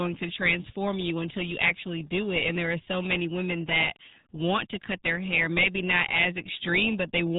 going to transform you until you actually do it and there are so many women that want to cut their hair maybe not as extreme but they